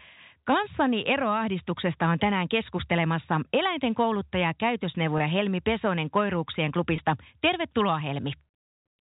Kanssani eroahdistuksesta on tänään keskustelemassa eläinten kouluttaja ja käytösneuvoja Helmi Pesonen Koiruuksien klubista. Tervetuloa Helmi.